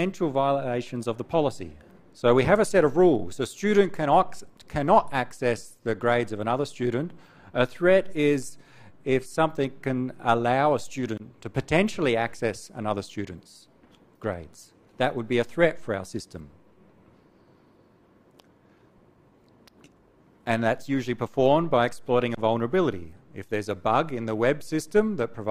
violations of the policy. So we have a set of rules. A student cannot, cannot access the grades of another student. A threat is if something can allow a student to potentially access another student's grades. That would be a threat for our system. And that's usually performed by exploiting a vulnerability. If there's a bug in the web system that